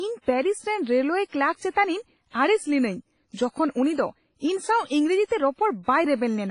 ᱤᱧ ᱯᱮᱹᱨᱤᱥ ᱨᱮᱱ railway clerk ᱪᱮᱛᱟᱱᱤᱧ ᱟᱹᱲᱤᱥ ᱞᱤᱱᱟᱹᱧ ᱡᱚᱠᱷᱚᱱ ᱩᱱᱤ ᱫᱚ ᱤᱧ ᱥᱟᱶ ᱤᱝᱨᱮᱡᱤᱛᱮ ᱨᱚᱯᱚᱲ ᱵᱟᱭ ᱨᱮᱵᱮᱱ ᱞᱮᱱᱟ᱾